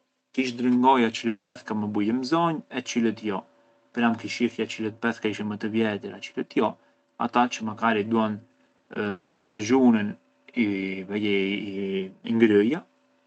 Kish drëngoja çilët pethka më bujën mbzonjë e çilët jo, pran kish shihja çilët pethka ishën më të vjetra e çilët jo, ata çë makari duan shtazhunën vej’e i ngrëja